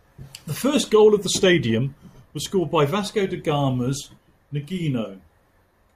The first goal of the stadium was scored by Vasco da Gama's Niginho.